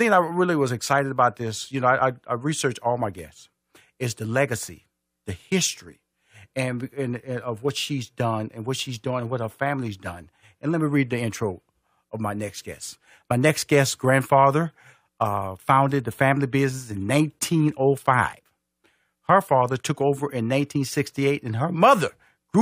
thing I really was excited about this, you know, I, I, I researched all my guests, is the legacy, the history, and, and, and of what she's done and what she's doing and what her family's done. And let me read the intro of my next guest. My next guest, grandfather, uh, founded the family business in 1905. Her father took over in 1968, and her mother grew